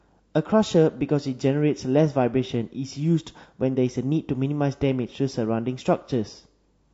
a crusher because it generates less vibration is used when there is a need to minimise damage to surrounding structures